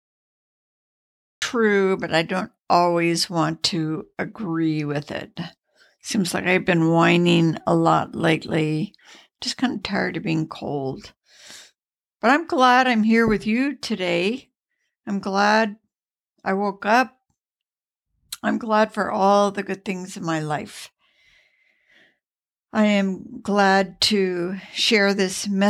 true, but I don't always want to agree with it. Seems like I've been whining a lot lately. Just kind of tired of being cold. But I'm glad I'm here with you today. I'm glad I woke up. I'm glad for all the good things in my life. I am glad to share this